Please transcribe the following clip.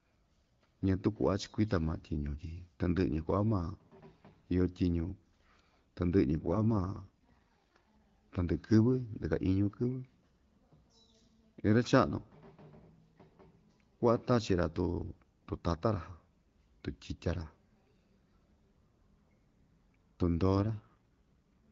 ñatu ku'va chikuita ma tyiñu tyi tandɨ'ɨ‑ñi ku'va ma iyo tyiñu tandɨ'ɨ‑ñi kua'a ma tandɨ'ɨ kɨvɨ ndɨka iñu kɨvɨ iin ra‑cha'nu ku'a tachi‑ra tu tutata‑ra tutyitya‑ra tundoo‑ra